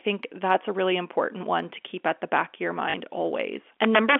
think that's a really important one to keep at the back of your mind always. And number